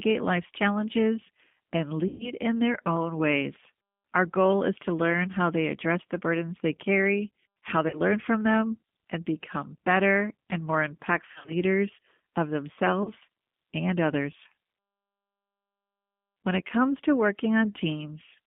life's challenges and lead in their own ways. Our goal is to learn how they address the burdens they carry, how they learn from them, and become better and more impactful leaders of themselves and others. When it comes to working on teams,